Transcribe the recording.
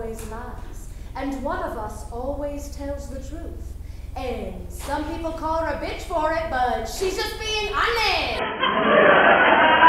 lies, and one of us always tells the truth. And some people call her a bitch for it, but she's just being honest.